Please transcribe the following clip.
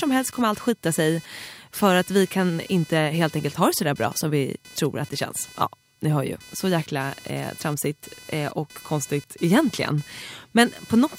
som helst kommer allt skita sig för att vi kan inte helt enkelt ha det så där bra som vi tror att det känns. Ja, ni hör ju. Så jäkla eh, tramsigt eh, och konstigt egentligen. Men på något